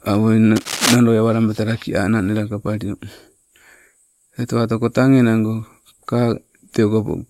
awo nadoi, awalabeta laki anang nelakebalio tee tewa otoko tang, enango ka tee okapo